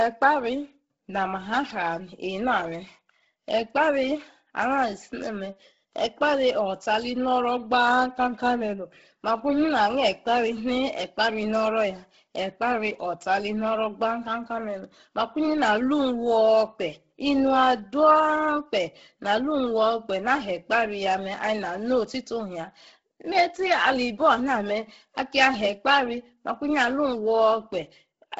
Ekpari ha mi a ha eina me ekpari ana ali sina me. Ekpari otche ali noro gba kan kan me nom. Makunyi ndagoor ekpari ne ekpari ni ekpari noro ya. Ekpari otcha ali noto gban kan kan me nom. Mankunyi na luun woor kpe inuang dang kpe. Na he ekpari ya me, alei na no otchi tchi ong ya me. Neitchi alibor na me, akiya he ekpari makuinyi alung woor kpe.